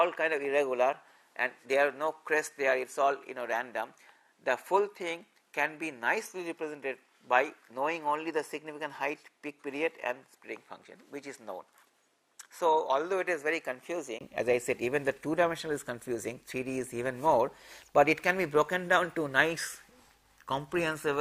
kind of irregular and there are no crest there it is all you know random. The full thing can be nicely represented by knowing only the significant height, peak period and spring function which is known. So, although it is very confusing as I said even the 2 dimensional is confusing 3D is even more, but it can be broken down to nice comprehensible